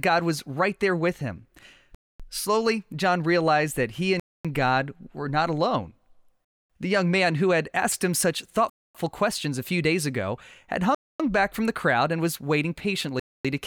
God was right there with him. Slowly, John realized that he and God were not alone. The young man who had asked him such thoughtful questions a few days ago had hung back from the crowd and was waiting patiently to